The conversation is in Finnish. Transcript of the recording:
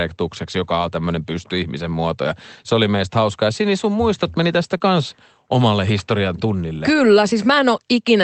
erectukseksi, joka on tämmöinen pystyihmisen muoto. Ja se oli meistä hauskaa. Sini, sun muistot meni tästä kans omalle historian tunnille. Kyllä, siis mä en ole ikinä,